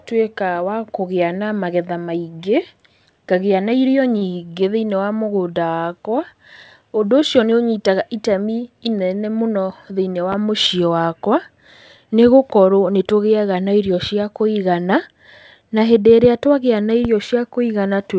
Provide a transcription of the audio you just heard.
ndatwĩka wa kũgĩa na magetha maingĩ, ngagĩa na irio nyingĩ thĩ-inĩ wa mũgũnda wakwa, ũndũ ũcio nĩũnyitaga itemi inene mũno thĩ-inĩ wa mũciĩ wakwa, nĩgũkorwo nĩtũgĩaga na irio cia kũigana, na hĩndĩ ĩrĩa twagĩa na irio cia kũigana twĩ